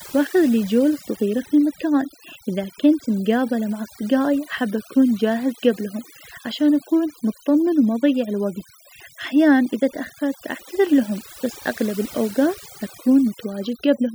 واخذلي جولة صغيرة في المكان, إذا كنت مقابلة مع اصدجائي احب اكون جاهز قبلهم, عشان أكون متطمن وما اضيع الوقت, أحيان إذا اتأخرت اعتذر لهم, بس أغلب الأوقات أكون متواجد جبلهم,